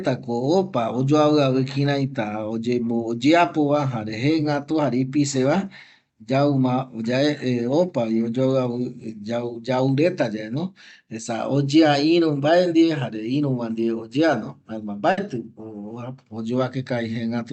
opa oyoaviavi kiraita oyeapova jare jegatu jare ipiseva yaumayae opavi oyoaviavi yau reta yaeno esa iru mbae ndie jare iruva ndie oyeno jaema mbatiko oyovake kavi jegatu